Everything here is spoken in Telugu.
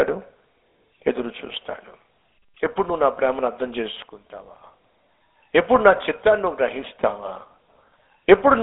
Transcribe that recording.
ఎదురు చూస్తాడు ఎప్పుడు నువ్వు నా ప్రేమను అర్థం చేసుకుంటావా ఎప్పుడు నా చిత్తాన్ని నువ్వు గ్రహిస్తావా ఎప్పుడు